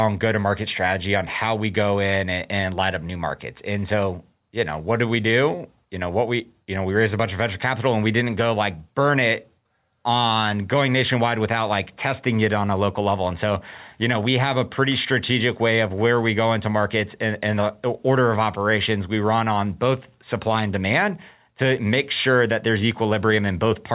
go to market strategy on how we go in and, and, light up new markets. And so, you know, what did we do? You know, what we, you know, we raised a bunch of venture capital and we didn't go like burn it on going nationwide without like testing it on a local level. And so, you know, we have a pretty strategic way of where we go into markets and, and the order of operations we run on both supply and demand to make sure that there's equilibrium and both